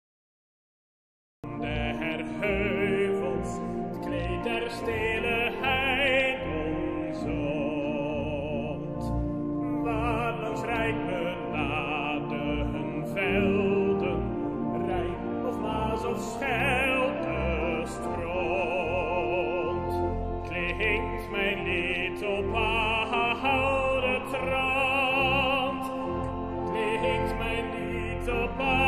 der heuvels, het kleed der stille heid omzomt. Waar langs rijk beladen velden, rijk of maas of schelde stroomt, klinkt mijn lied op haar.